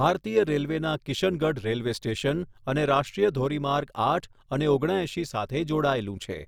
ભારતીય રેલવેના Kishangarh railway station અને રાષ્ટ્રીય ધોરીમાર્ગ આઠ અને ઓગણ એંશી સાથે જોડાયેલું છે.